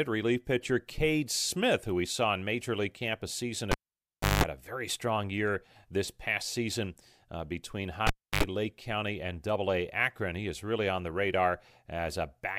relief pitcher Cade Smith, who we saw in Major League Camp a season had a very strong year this past season uh, between High Lake County and Double A Akron. He is really on the radar as a back